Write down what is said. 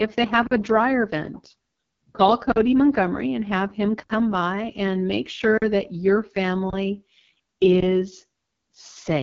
if they have a dryer vent, call Cody Montgomery and have him come by and make sure that your family is safe